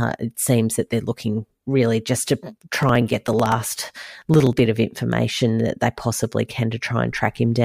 uh, it seems that they're looking really just to try and get the last little bit of information that they possibly can to try and track him